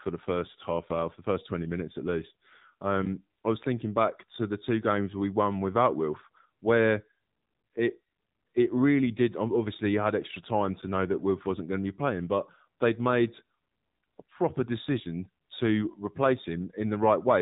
the first half hour, for the first 20 minutes at least, um, I was thinking back to the two games we won without Wilf, where it it really did. Obviously, you had extra time to know that Wilf wasn't going to be playing, but they'd made a proper decision to replace him in the right way.